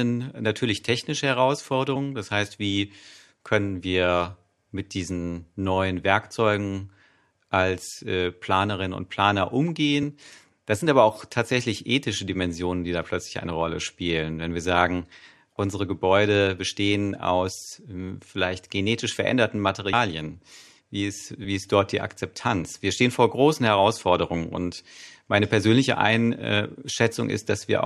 natürlich technische Herausforderungen. Das heißt, wie können wir mit diesen neuen Werkzeugen als äh, Planerinnen und Planer umgehen? Das sind aber auch tatsächlich ethische Dimensionen, die da plötzlich eine Rolle spielen. Wenn wir sagen, unsere Gebäude bestehen aus äh, vielleicht genetisch veränderten Materialien, wie ist, wie ist dort die Akzeptanz? Wir stehen vor großen Herausforderungen und meine persönliche Einschätzung ist, dass wir